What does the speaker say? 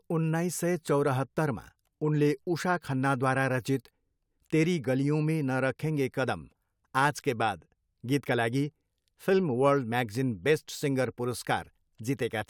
उन्नाइस सय चौरहत्तमा, उनले उषा खन्नाद्वारा रचित 'तेरी गलियों में न रखेंगे कदम आज के बाद' गीतका लागि film world magazine best singer पुरस्कार जितेका